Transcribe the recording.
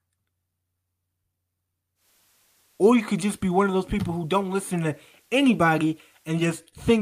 Or you could just be one of those people who don't listen to anybody and just think